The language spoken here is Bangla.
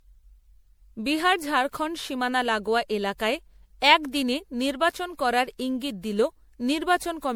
বিহার ঝাড়খণ্ড সীমানা লাগোয়া এলাকায়, এক দিনে নির্বাচন করার ঈঙ্গিত দিল, নির্বাচন